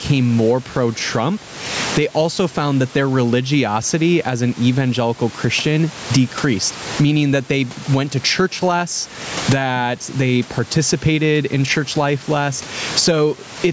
became more pro Trump, they also found that their religiosity as an evangelical Christian decreased meaning that they went to church less, that they participated in church life less. So it's